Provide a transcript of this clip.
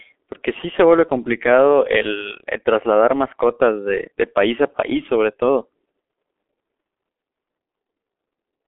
porque sí se vuelve complicado el, el trasladar mascotas de de país a país, sobre todo.